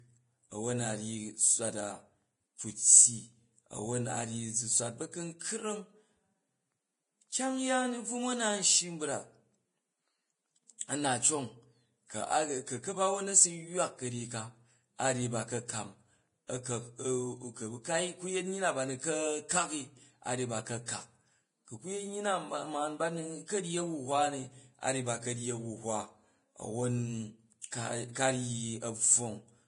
a̱won a ryyi swat da ku tyyi a̱won a ryyi zu swat ba̱kungrang. Kyang yaan u bvu man na shyi brak a na cong ku kabawon a su yywak ka̱ryyi ka a ryyi ba ka kam a ka an ku ku yet nyyi na̱ba nu ka kaki a ryyi ba ka kak, ku wu yet nyyi na ma ba na ka ryyi a̱hahwani a ryyi ba ka ryyi a̱huhwa a̱won ka ryyi a̱ bvwong